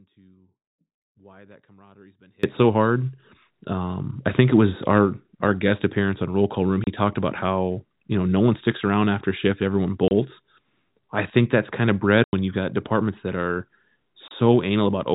hit so hard. Um, I think it was our our guest appearance on Roll Call Room. He talked about how you know no one sticks around after shift; everyone bolts. I think that's kind of bred when you got departments that are so anal about